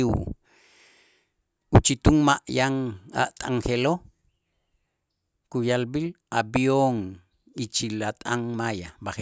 uchitun ma' yan a' t'an je'lo' kuya'lb'äl avión ichil a' t'an maya